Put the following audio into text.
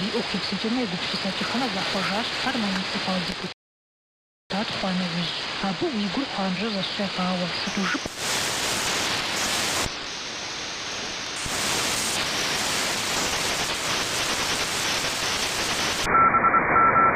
биооксижені гупшисатихына захожаш ар муниципал депутат хуанавиж абы уйгур хуанжы